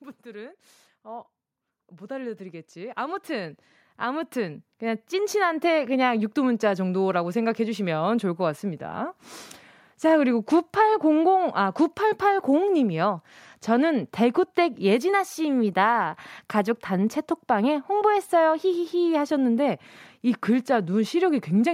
분들은, 어, 못 알려드리겠지. 아무튼, 아무튼, 그냥 찐친한테 그냥 육두문자 정도라고 생각해 주시면 좋을 것 같습니다. 자, 그리고 9800, 아, 9880님이요. 저는 대구댁 예진아 씨입니다. 가족 단체 톡방에 홍보했어요. 히히히 하셨는데 이 글자 눈 시력이 굉장히